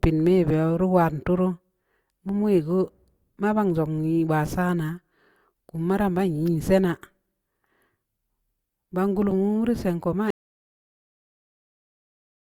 məbə wan tuuru mumuye gae ma gban jang gba sa'ana kum ma ranbai yel səna gban glun wuruson kuma